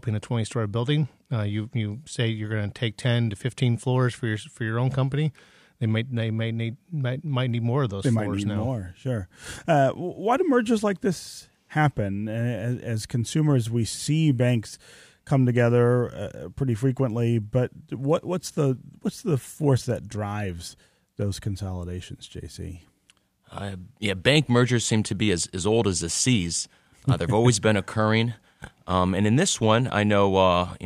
a 20 story building, uh, you you say you're going to take 10 to 15 floors for your for your own company they might they may need might, might need more of those they might need now. More, sure. Uh, why do mergers like this happen? As, as consumers, we see banks come together uh, pretty frequently, but what what's the what's the force that drives those consolidations, JC? Uh, yeah, bank mergers seem to be as, as old as the seas. Uh, they've always been occurring, um, and in this one, I know uh, you